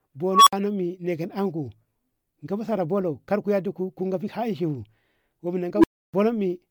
ami ango ka ba sara bullo ka ku yadda ku biske hahinci kun